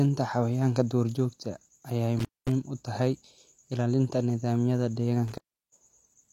xayawaanka duurjoogta ah waxay u tahay ilaalinta nidaamyada deegaanka.